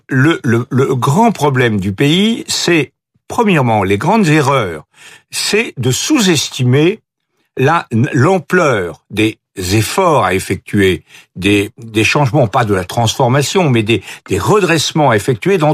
le, le, grand problème du pays, c'est premièrement les grandes erreurs, c'est de sous-estimer l'ampleur des efforts à effectuer, des, des changements, pas de la transformation, mais des, des redressements à effectuer dans